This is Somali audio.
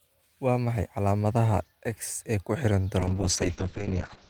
Waa maxay calaamadaha iyo calaamadaha X ee ku xidhan thrombocytopenia?